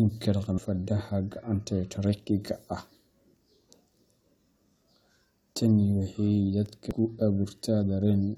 dhaqameed, xirfadaha gacanta ee taariikhiga ah. Tani waxay dadka ku abuurtaa dareen